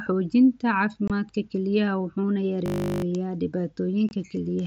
xoojinta caafimaadka kelyaha wuxuuna yareeyaa dhibaatooyinka kelyaha.